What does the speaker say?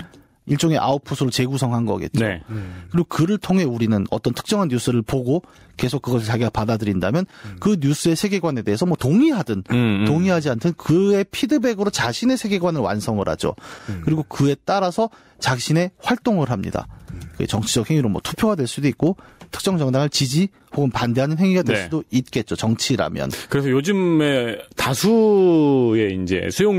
일종의 아웃풋으로 재구성한 거겠죠. 네. 그리고 그를 통해 우리는 어떤 특정한 뉴스를 보고 계속 그것을 자기가 받아들인다면 음. 그 뉴스의 세계관에 대해서 뭐 동의하든 음, 음. 동의하지 않든 그의 피드백으로 자신의 세계관을 완성을 하죠. 음. 그리고 그에 따라서 자신의 활동을 합니다. 정치적 행위로 뭐 투표가 될 수도 있고 특정 정당을 지지 혹은 반대하는 행위가 될 네. 수도 있겠죠. 정치라면. 그래서 요즘에 다수의 이제